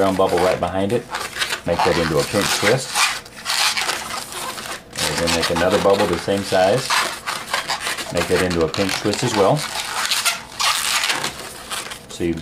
round bubble right behind it. Make that into a pinch twist. And we're going to make another bubble the same size. Make that into a pinch twist as well. So you've